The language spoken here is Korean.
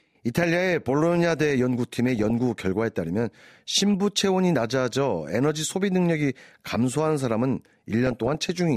이탈리아의 볼로냐대 연구팀의 연구 결과에 따르면 신부 체온이 낮아져 에너지 소비 능력이 감소한 사람은 1년 동안 체중이